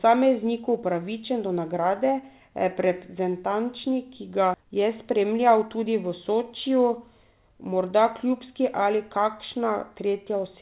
posamezniku upravičen do nagrade, reprezentančni, ki ga je spremljal tudi v Sočiju, morda klubski ali kakšna tretja